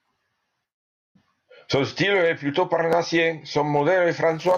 Son style est plutôt parnassien, son modèle est François